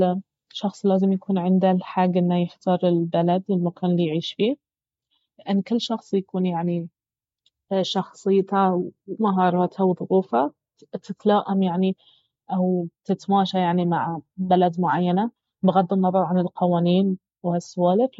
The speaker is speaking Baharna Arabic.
شخص لازم يكون عنده الحق انه يختار البلد المكان الي يعيش فيه لان كل شخص يكون يعني شخصيته ومهاراته وظروفه تتلاءم يعني او تتماشى يعني مع بلد معينة بغض النظر عن القوانين وهالسوالف